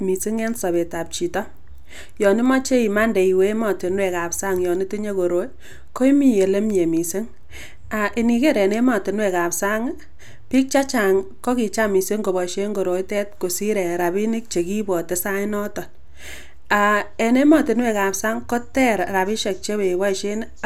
missing en somet ab chito yonimoche imande iwee emotinwek ab sang yon itinye koroi koimii elemie missing , iniker en emotinwek ab sang kii bik chechang kokicham missing koboishen koroitet kosir eeh rabinik chekiibote sait noton aah en emotinwek ab sang koter rabishek chekeboishen nii